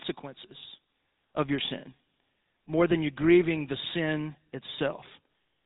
consequences of your sin more than you grieving the sin itself.